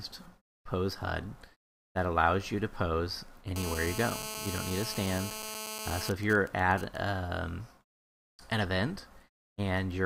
pose HUD that allows you to pose anywhere you go. You don't need a stand. Uh, so if you're at um, an event and you're